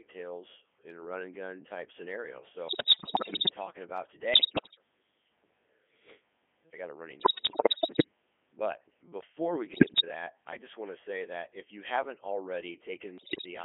whitetails in a run and gun type scenario. So that's what we're going to be talking about today. I got a runny nose all of a sudden. But before we get into that, I just want to say that if you haven't already taken the